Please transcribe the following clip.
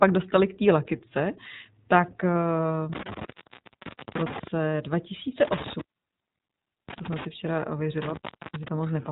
pak dostali k té lakice, tak uh, roce 2018, si včera ověřila, to moc